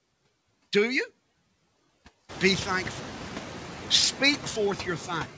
Do you? Be thankful. Speak forth your thanks.